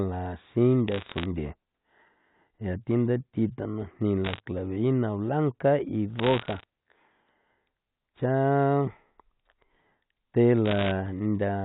la sintha sunthe yaa thi ndathi tana jni la claveina blanca y roja chaa te la ntha